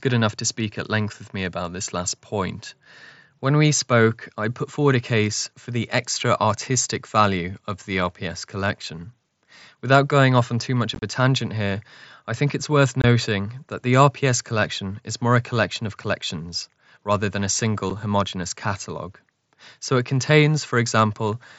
good enough to speak at length with me about this last point. When we spoke, I put forward a case for the extra artistic value of the RPS collection. Without going off on too much of a tangent here, I think it's worth noting that the RPS collection is more a collection of collections rather than a single homogenous catalogue. So it contains, for example,